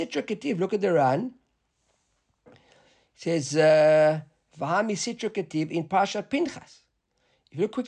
sitra ketiv. Look at the Ran. It says uh, v'hami sitra in Pasha Pinchas. If you look quickly